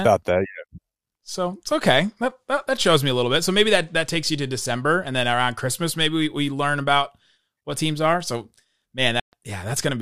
about that yeah so it's okay that, that, that shows me a little bit so maybe that that takes you to december and then around christmas maybe we, we learn about what teams are so man that yeah that's gonna